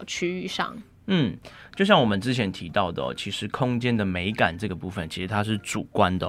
区域上。嗯。就像我们之前提到的，其实空间的美感这个部分，其实它是主观的，